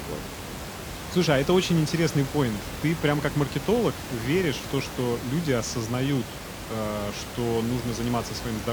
года. Слушай, а это очень интересный поинт. Ты прям как маркетолог веришь в то, что люди осознают, э, что нужно заниматься своим